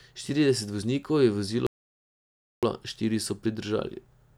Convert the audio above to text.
Štirideset voznikov je vozilo štiri so pridržali.